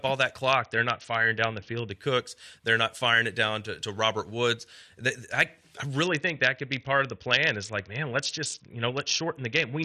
all that clock, they're not firing down the field to Cooks. They're not firing it down to, to Robert Woods. I, I really think that could be part of the plan is like, man, let's just, you know, let's shorten the game. We